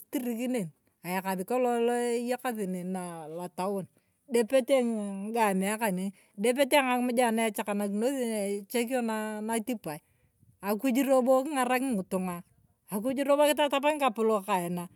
lastriik nee, ayakaasi kolong' lo eyekasi nen lotaouni idepetee ng'ingamea kanee idepete ng'amujia nichakanakinosi echekio natipae akuj robo king'arak ngitung'aa akuj robo ng'itatap ng'ikapolok kaiina,